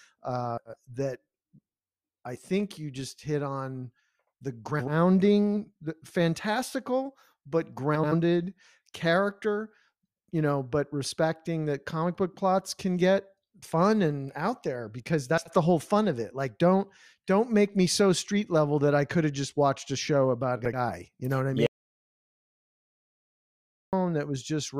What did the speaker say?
uh, that I think you just hit on the grounding, the fantastical but grounded character, you know, but respecting that comic book plots can get fun and out there because that's the whole fun of it. Like don't don't make me so street level that I could have just watched a show about a guy. You know what I mean? Yeah. tone that was just